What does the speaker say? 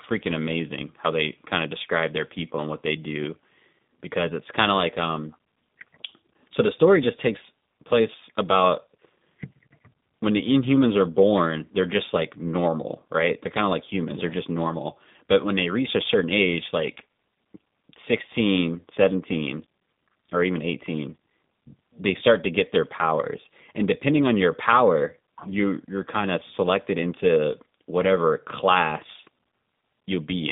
freaking amazing. How they kind of describe their people and what they do, because it's kind of like um. So the story just takes place about when the Inhumans are born, they're just like normal, right? They're kind of like humans, yeah. they're just normal. But when they reach a certain age, like 16, 17, or even 18, they start to get their powers. And depending on your power, you you're kind of selected into whatever class you'll be